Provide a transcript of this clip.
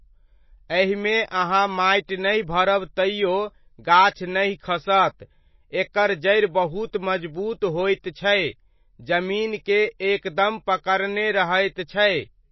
एहिमे अहाँ माटि नहि भरब तैओ गाछ नहि खसत, एकर जड़ि बहुत मजबूत होइत छै, जमीन के एकदम पकड़ने रहैत छै।